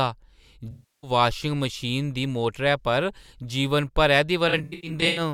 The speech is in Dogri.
वाशिंग मशीना दी मोटरै पर जीवन भरै दी वारंटी दिंदे न।